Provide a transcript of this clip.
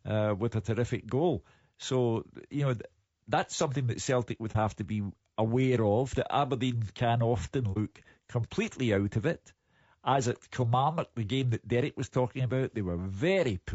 uh, with a terrific goal. So, you know, that's something that Celtic would have to be aware of that Aberdeen can often look completely out of it. As at Kilmarnock, the game that Derek was talking about, they were very